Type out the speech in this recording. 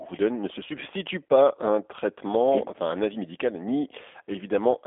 vous donne ne se substituent pas à un traitement, enfin un avis médical, ni évidemment à